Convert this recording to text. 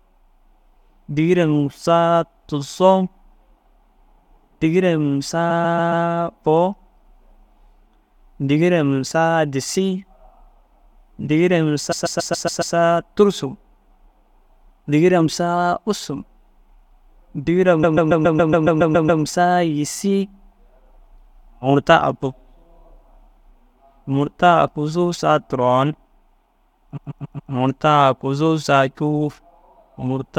dîgirem, saa, tûzoo, dîgirem, saa, fôu, dîgirem, saa, disii, dîgirem, saa, tûrusu, dîgirem, saa, ûssu, dîgirem, saa, yîssi, murta aku. Murta, aguzuu, saa, turon, murta, aguzuu, saa, cûu, murta,